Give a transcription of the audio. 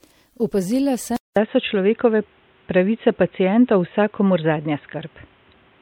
Opazila sem, da so človekove pravice pacientov vsakomur zadnja skrb.